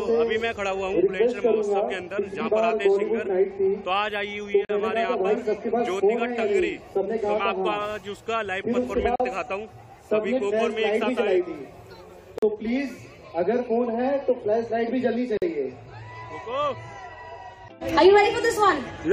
अभी मैं खड़ा हुआ हूँ बुलेंसर महोत्सव के अंदर जहाँ पर आते हैं सिंगर तो आज आई हुई है हमारे यहाँ तो पर ज्योतिगढ़ टंगरी तो मैं आपको हाँ। आज उसका लाइव परफॉर्मेंस दिखाता हूँ सभी सबने में एक साथ जलाई थी तो प्लीज अगर फोन है तो फ्लैश लाइट भी जलनी चाहिए Are you ready for this one?